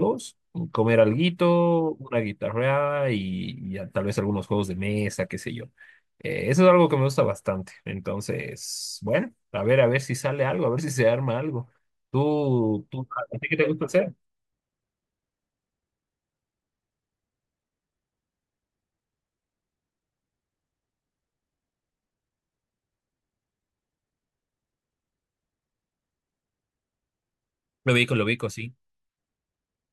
amigos, comer alguito, una guitarra y, y a- tal vez algunos juegos de mesa, qué sé yo. Eh, eso es algo que me gusta bastante. Entonces, bueno, a ver, a ver si sale algo, a ver si se arma algo. ¿Tú, tú, a ti qué te gusta hacer? Lo ubico, lo ubico, sí,